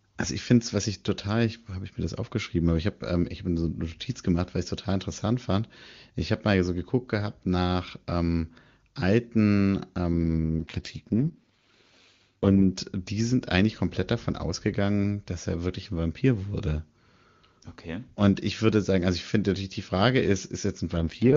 Also ich finde es, was ich total, ich habe ich mir das aufgeschrieben, aber ich habe ähm, hab so eine Notiz gemacht, weil ich es total interessant fand. Ich habe mal so geguckt gehabt nach ähm, alten ähm, Kritiken und die sind eigentlich komplett davon ausgegangen, dass er wirklich ein Vampir wurde. Okay. Und ich würde sagen, also ich finde natürlich die Frage ist, ist jetzt ein Vampir